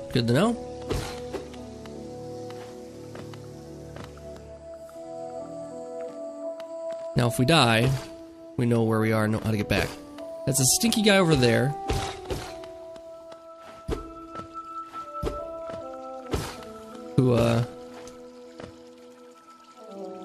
good to know. Now if we die, we know where we are and know how to get back. That's a stinky guy over there. Who, uh...